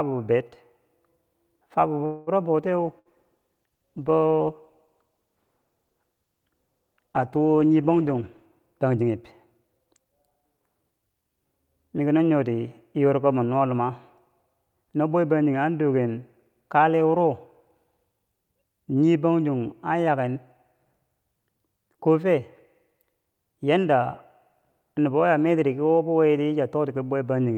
fabubo ber fabubo buro boutiyeu bou a too nye bangjong bangjingheb mi ki no nyori yori kabo min luma no bwe bangjinghe an doken kale wuro nyii bangjong an yaken ko fe yanda nubo a metri ki wo bi weri chiya toktiki bwe bangjingheu